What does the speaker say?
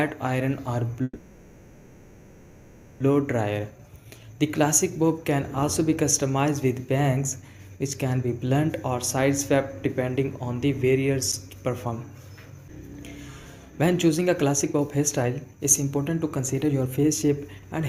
iron or blow dryer. The classic bob can also be customized with bangs which can be blunt or side swept depending on the variants performed. When choosing a classic bob hairstyle, it's important to consider your face shape and